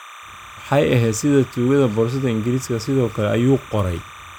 "Waxay ahayd sida tuugada boorsada Ingiriiska, sidoo kale," ayuu qorey.